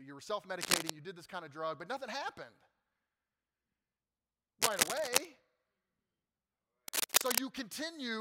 you were self medicating. You did this kind of drug, but nothing happened right away. So you continue